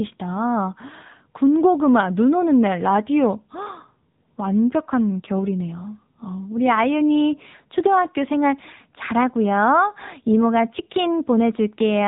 감성적이시다. 군고구마, 눈 오는 날, 라디오. 완벽한 겨울이네요. 어, 우리 아윤이 초등학교 생활 잘하고요. 이모가 치킨 보내줄게요.